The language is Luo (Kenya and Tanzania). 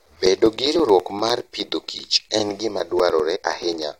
Bedo gi riwruok mar pidhokich en gima dwarore ahinya.